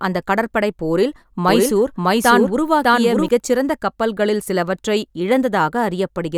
அந்த கடற்படைப் போரில் மைசூர் தான் உருவாக்கிய மிகச் சிறந்த கப்பல்களில் சிலவற்றை இழந்ததாக அறியப்படுகிறது.